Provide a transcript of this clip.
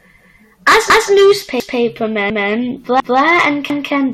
As newspapermen, Blair and Kendall